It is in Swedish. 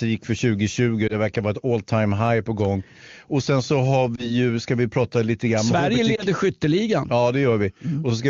för 2020. Det verkar vara ett all time high på gång. Och sen så har vi ju, ska vi prata lite grann Sverige HBTQ... leder skytteligan. Ja, det gör vi. Mm. Och så ska